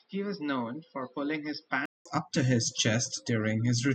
He was known for pulling his pants up to his chest during his